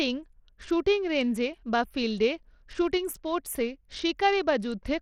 shooting রেঞ্জে বা ফিল্ডে, শ্যুটিং স্পোর্টসে, শিকারে বা যুদ্ধে